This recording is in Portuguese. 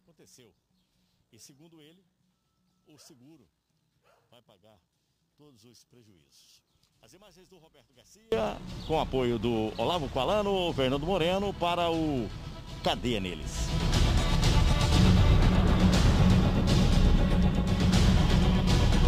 aconteceu. E segundo ele, o seguro vai pagar todos os prejuízos. As imagens do Roberto Garcia, com apoio do Olavo Qualano, Fernando Moreno, para o Cadê Neles.